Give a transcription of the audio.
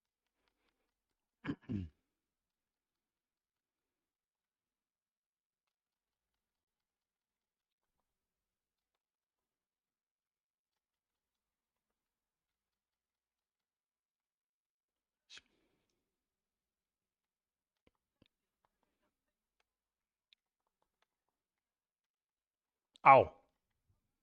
Au.